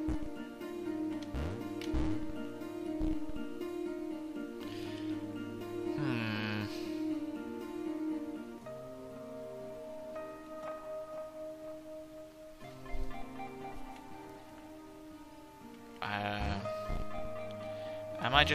just